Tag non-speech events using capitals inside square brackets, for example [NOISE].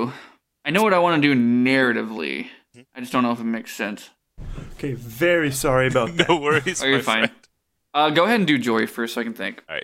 I know what I want to do narratively. Hmm? I just don't know if it makes sense. Okay, very sorry about [LAUGHS] that. no worries. Are you fine? Uh, go ahead and do Jory first, so I can think. All right,